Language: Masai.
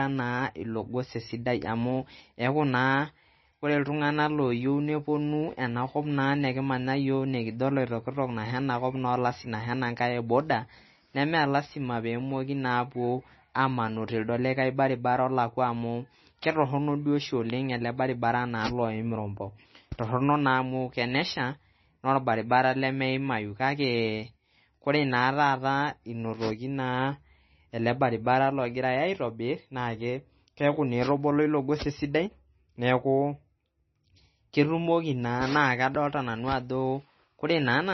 naa ilo ilogose sidai naa amu eaku naa ore ltungana looyeu neponu ena kop naa nikimanya yook nikijo oloitoktok ashu naa anakop oolasin ashu anaa inkae eboda nemee lasima peemoki naapo aamanu teildo likae naa irbaribara olakwa amu ketorino doi oshi ale irbaribara naa oim orombo, etorino naa amu tenesha naa orbaribara lemeimayu kake kore naa taata enetoki naa ale irbaribara logirai aitobirr naa keaku naa etobolo ilogosi sidai neaku ketumoki naa kadolita nanu ajo kore naa